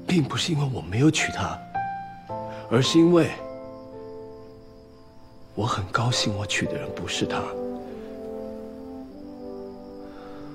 并不是因为我没有娶她，而是因为我很高兴我娶的人不是她。